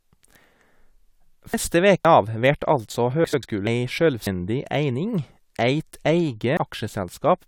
neste veke av vert altså høgskulen ei sjølvstendig eining, eit eige aksjeselskap